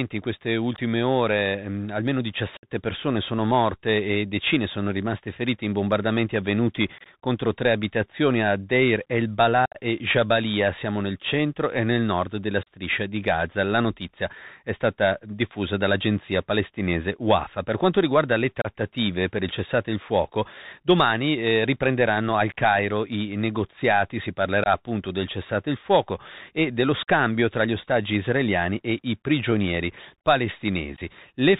in queste ultime ore, ehm, almeno 17 persone sono morte e decine sono rimaste ferite in bombardamenti avvenuti contro tre abitazioni a Deir el bala e Jabalia. Siamo nel centro e nel nord della striscia di Gaza. La notizia è stata diffusa dall'agenzia palestinese Wafa. Per quanto riguarda le trattative per il cessate il fuoco, domani eh, riprenderanno al Cairo i negoziati, si parlerà appunto del cessate il fuoco e dello scambio tra gli ostaggi israeliani israeliani e i prigionieri palestinesi. Le